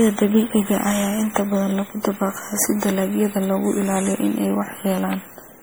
dabiiciga ah ayaa inta badan lagu dabaqaa si dalagyada looga ilaaliyo in ay waxyeeleeyaan.